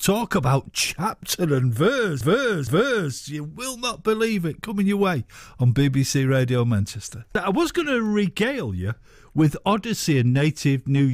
talk about chapter and verse. You will not believe it coming your way on BBC Radio Manchester. I was going to regale you with Odyssey and native New